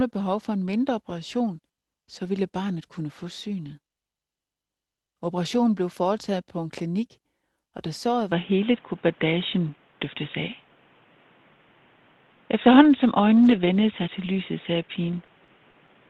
var behov for en mindre operation, så ville barnet kunne få synet. Operationen blev foretaget på en klinik, og da såret var helet, kunne bandagen løftes af. Efterhånden som øjnene vendte sig til lyset, sagde pigen, Mor,